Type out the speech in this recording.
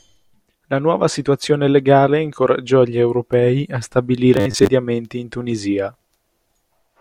La nuova situazione legale incoraggiò gli europei a stabilire insediamenti in Tunisia.